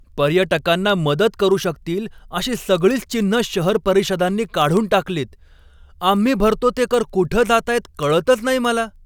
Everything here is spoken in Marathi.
पर्यटकांना मदत करू शकतील अशी सगळीच चिन्हं शहर परिषदांनी काढून टाकलीत. आम्ही भरतो ते कर कुठं जातायत कळतच नाही मला.